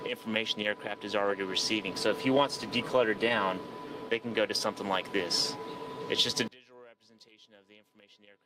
information the aircraft is already receiving. So if he wants to declutter down, they can go to something like this. It's just a digital representation of the information the aircraft is